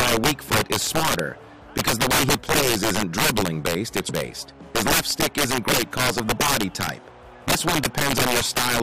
weak foot is smarter, because the way he plays isn't dribbling-based, it's finishing-based. His left stick isn't great cause of the body type. This one depends on your style